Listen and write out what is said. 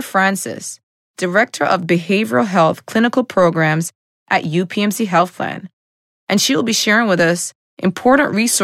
Francis, Director of Behavioral Health Clinical Programs at UPMC Health Plan, and she will be sharing with us important